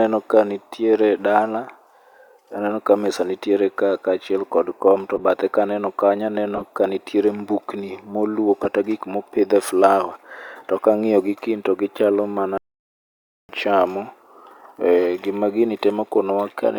aneno ka nitiere dala, aneno ka mesa nitiere ka kaachiel kod kom to bathe ka aneno kanyo aneno ka nitiere mbukni moluow kata gik mopidh e slab. To kang'iyo kendo to gichalo mana gima gini timo